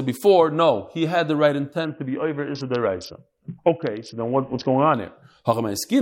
before. No, he had the right intent to be over Issa Okay, so then what, what's going on here?